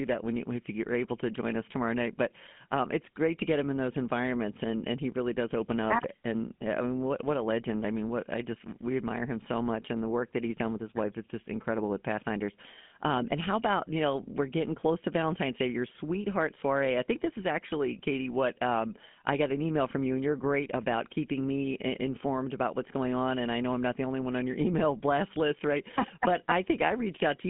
that when you if you're able to join us tomorrow night. But um, it's great to get him in those environments, and, and he really does open up. And I mean, what what a legend! I mean, what I just we admire him so much, and the work that he's done with his wife is just incredible with Pathfinders. Um, and how about you know we're getting close to Valentine's Day, your sweetheart soiree. I think this is actually Katie. What um, I got an email from you, and you're great about keeping me informed about what's going on. And I know I'm not the only one on your email blast list, right? but I think I reached out to